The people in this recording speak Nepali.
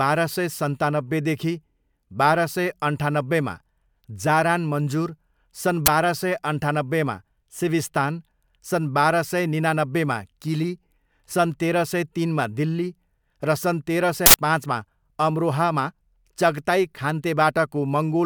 बाह्र सय सन्तानब्बेदेखि बाह्र सय अन्ठानब्बेमा जारान मन्जुर, सन् बाह्र सय अन्ठानब्बेमा सिविस्तान, सन् बाह्र सय निनानब्बेमा किली, सन् तेह्र सय तिनमा दिल्ली, र सन् तेह्र सय पाँचमा अमरोहामा चगताई खानतेबाटको मङ्गोल